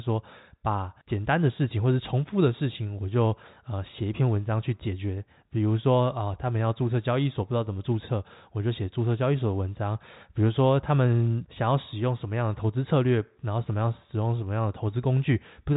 说。把简单的事情或者重复的事情，我就呃写一篇文章去解决。比如说啊，他们要注册交易所，不知道怎么注册，我就写注册交易所的文章。比如说他们想要使用什么样的投资策略，然后什么样使用什么样的投资工具，不知